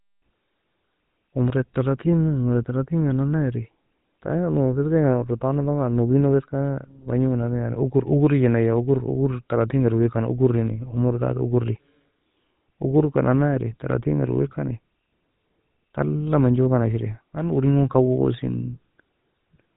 عمر الثلاثين عمر الثلاثين nae na eri دايما fa eska enga rotanog طبعا nubianog eska bagnimo nami يعني Ugor ugor eagina eyyo ugor ugor ugor talatinga doweikan ugorini umor zati ugori, ugorka nanna eri talatinga dowekani tala menjokan ashria لانه orien go kawosin,